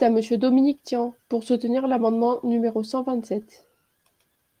à Monsieur Dominique Tian, pour soutenir l’amendement numéro cent vingt-sept.